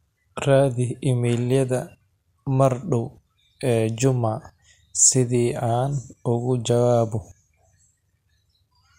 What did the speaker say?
raadi iimaylyada mar dhow ee juma sidii aan ugu jawaabo